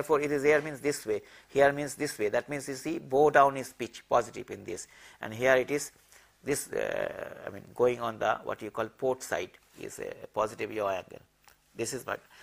it is here means this way here means this way that means you see bow down is pitch positive in this and here it is this uh, I mean going on the what you call port side is a positive yaw angle this is what